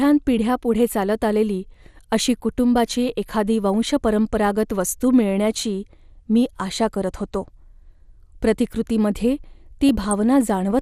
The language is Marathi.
पिढ्यानपिढ्या पुढे चालत आलेली अशी कुटुंबाची एखादी वंशपरंपरागत वस्तू मिळण्याची मी आशा करत होतो. प्रतिकृतीमध्ये ती भावना जाणवत